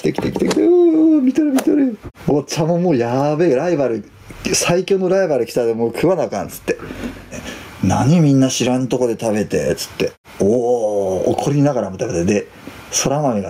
来て来て来て来て見てる見てる。お茶ももうやべえ、ライバル、最強のライバル来たでもう食わなあかんっつって。何みんな知らんとこで食べて、つって。おお、怒りながらも食べて。で、空豆が